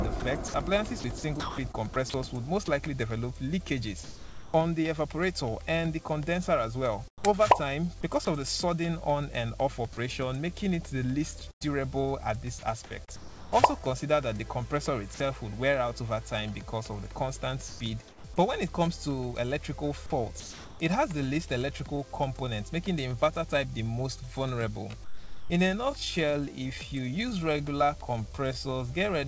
effects, appliances with single-speed compressors would most likely develop leakages on the evaporator and the condenser as well. Over time, because of the sudden on and off operation, making it the least durable at this aspect. Also consider that the compressor itself would wear out over time because of the constant speed. But when it comes to electrical faults, it has the least electrical components, making the inverter type the most vulnerable. In a nutshell, if you use regular compressors, get ready to